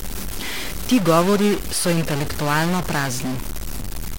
Ti govori so intelektualno prazni.